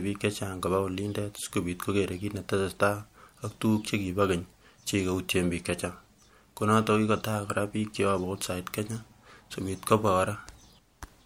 biik chechang' koba olindet sikobit kokere kit netesetaii ak tuguk chekibo keny chekikoutien biik chechang'. Konoton kokikotal kora biik cheyobu outside Kenya